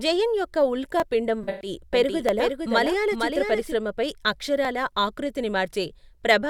జయన్ యొక్క ఉల్కా పిండం వంటి పెరుగుదల మలయాళ చిత్ర పరిశ్రమపై అక్షరాలా ఆకృతిని మార్చే